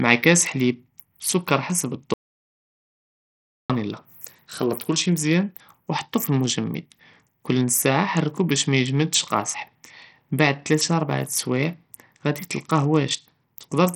מע כאס חֻליב סוכר חסב אד־דוק אלפַנִילָה, חְלַט כלשי מזְיַאן וְחַטּוּ פלאמגְמַד, כל נֶס סַעָה חרְכּוּ בש מייגְמַדש קַאסֶח, בְּעַד תְלָת אוּ אַרְבַע סַוָאע יַעְדִי תְלְקָה וָאגֶ׳ד, תְקְדַר